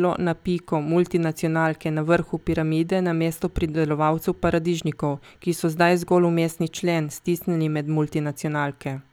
na piko multinacionalke na vrhu piramide namesto pridelovalcev paradižnikov, ki so zdaj zgolj vmesni člen, stisnjeni med multinacionalke.